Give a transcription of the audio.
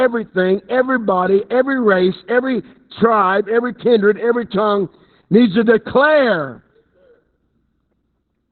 everything, everybody, every race, every tribe, every kindred, every tongue needs to declare